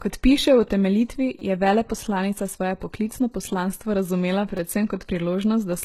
Kot piše v utemeljitvi, je veleposlanica svoje poklicno poslanstvo razumela predvsem kot priložnost, da